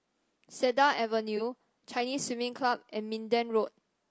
Cedar Avenue Chinese Swimming Club and Minden Road